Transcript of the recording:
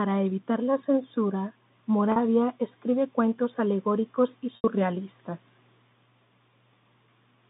Para evitar la censura, Moravia escribe cuentos alegóricos y surrealistas.